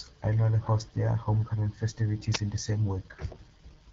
annually host their homecoming festivities in the same week.